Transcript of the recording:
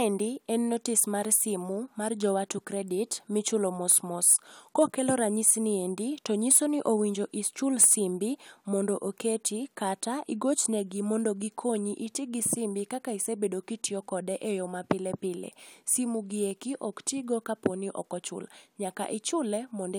Maendi en notice mar simu mar jo Watu credit ma ichulo mos mos. Kokelo ranyisi ni endi to nyiso ni owinjo ichul simbi mondo oketi kata igoch negi mondo gikonyi. Iti gi simbi kaka isebedo ka itiyo kode eyo ma pile pile. Simu gieki ok tigo kapo ni ok ochul. Nyaka ichule eka